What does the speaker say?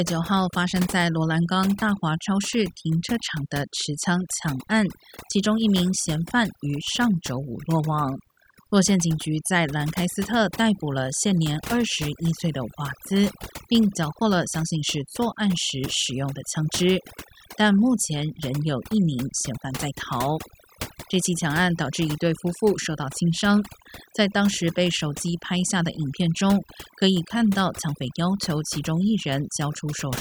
九号发生在罗兰岗大华超市停车场的持枪抢案，其中一名嫌犯于上周五落网。洛县警局在兰开斯特逮捕了现年二十一岁的瓦兹，并缴获了相信是作案时使用的枪支，但目前仍有一名嫌犯在逃。这起抢案导致一对夫妇受到轻伤。在当时被手机拍下的影片中，可以看到抢匪要求其中一人交出手